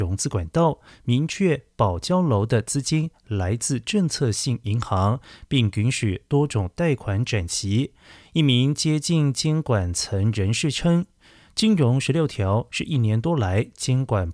融资管道，明确保交楼的资金来自政策性银行，并允许多种贷款展期。一名接近监管层人士称。金融十六条是一年多来监管